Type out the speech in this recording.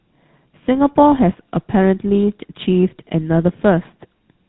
Singapore has apparently achieved another first